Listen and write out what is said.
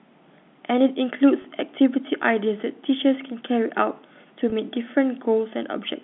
and IT includes activity ideas that teachers can carry out to meet different goals and